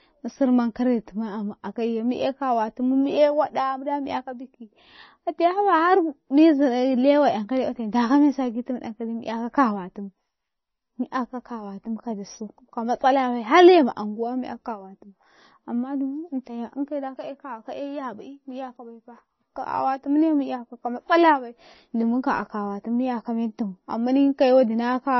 mu surman karetum amakaye mu aekawatum muae wada muda mu'yaka biki, ote haba har mizi eh lewai ‘yan kare ote ndaka mensu agitumu don kare mu ‘yaka kawatum, mu'yaka kawatum ka dusu ka matsalabai har lemma anguwa mu'yaka kawatum amma dumu inta yabi inkaye da ka ae kawa kaae yabi mu ‘yakabaifa kawatumne mu'yakar ka matsalabai dumun kan a kawatum mu'yaka mentum ammani ikaye wadina kawai